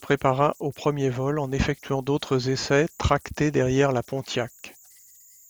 prépara au premier vol en effectuant d'autres essais tractés derrière la Pontiac.